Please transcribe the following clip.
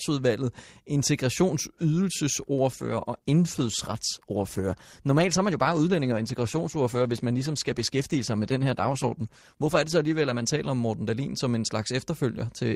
Retsudvalget, integrationsydelsesordfører og indfødsretsordfører. Normalt så er man jo bare udlænding og integrationsordfører, hvis man ligesom skal beskæftige sig med den her dagsorden. Hvorfor er det så alligevel, at man taler om Morten Dalin som en slags efterfølger til